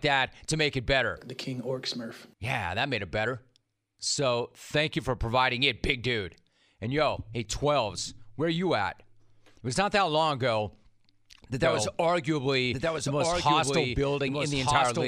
that to make it better. The King Orc Smurf. Yeah, that made it better. So thank you for providing it, big dude. And yo, hey, 12s, where you at? It was not that long ago that that was arguably the most hostile building in the entire